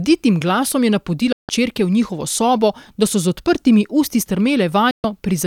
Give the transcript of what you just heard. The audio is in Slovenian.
srditim glasom je napodila hčerke v njihovo sobo, da so z odprtimi usti strmele vanjo,